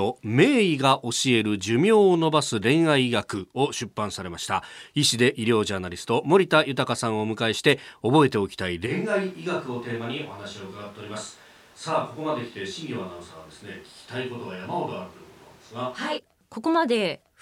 書名医が教える寿命を延ばす恋愛学」を出版されました医師で医療ジャーナリスト森田豊さんをお迎えして覚えておきたい恋愛医学をテーマにお話を伺っておりますさあここまで来て新業アナウンサーはですね聞きたいことが山ほどあるということなんですがはいここまで